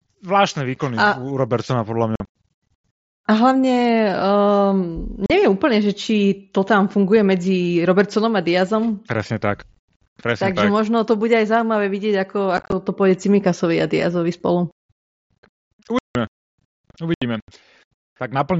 zvláštne výkony a... u Robertsona podľa mňa. A hlavne um, neviem úplne, že či to tam funguje medzi Robertsonom a Diazom. Presne tak. Presne Takže tak. možno to bude aj zaujímavé vidieť, ako, ako to pôjde Cimikasovi a Diazovi spolu. Uvidíme. Uvidíme. Tak naplnili